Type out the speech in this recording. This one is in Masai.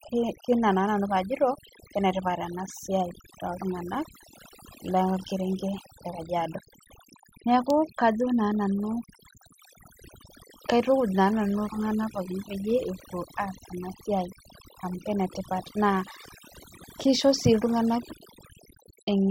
enetipat ena siai too iltung'ana ll kerenket lee KAJIADO neeku kajo Nanu kaitukuj iltung'ana pee epuo aas ena siai amu enetipat naa kisho sii iltung'ana